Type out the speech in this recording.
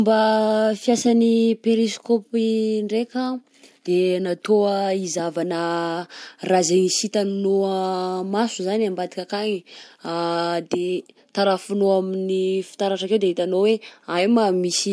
fomba fiasan'ny périscopy ndraika de natao a hizahavana raha zainy sy hitanao maso zany ambadika akagny. _x000D_ De tarafinao amin'ny fitaratra akeo de hitanao hoe ay ma! misy